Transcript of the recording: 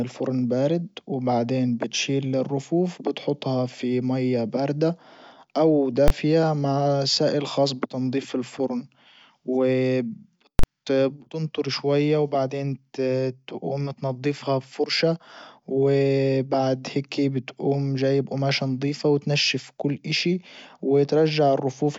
الفرن بارد وبعدين بتشيل الرفوف وبتحطها في مية باردة. او دافية مع سائل خاص بتنضيف الفرن بتنطر شوية وبعدين تقوم تنضفها بفرشة و بعد هيكي تقوم جايب قماشة نضيفة وتنشف كل اشي وترجع الرفوف